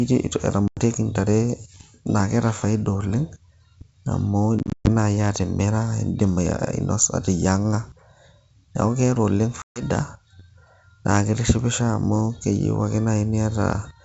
eramatieki intare naa keeta faida oleng amu indim ake naaji atimira indim ainosa ateyieng'a neeku keeta oleng faida naa kitishipisho amu keyieu ake naaji niata